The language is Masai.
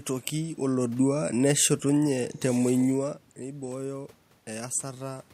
aitoki olodua neshetunye temonyua, neibooyo easata